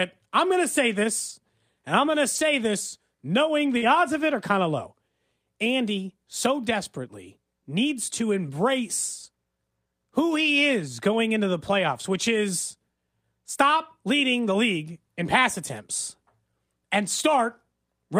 that I'm going to say this and I'm going to say this knowing the odds of it are kind of low. Andy so desperately needs to embrace who he is going into the playoffs, which is stop leading the league in pass attempts and start